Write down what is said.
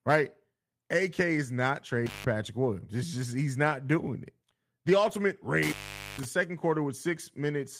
right? AK is not trading Patrick Williams. It's just he's not doing it. The ultimate rage second quarter with six minutes